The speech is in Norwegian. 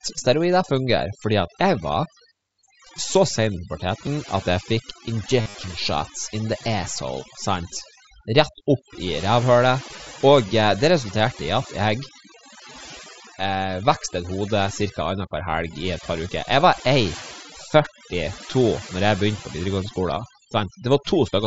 steroider fungerer. Fordi at jeg var så sein i puberteten at jeg fikk injection shots in the asshole, sant? Rett opp i revhølet. Og eh, det resulterte i at jeg eh, vokste et hode ca. annenhver helg i et par uker. Jeg var ei 42 når jeg begynte på videregående skole. Sant? Det var to stykker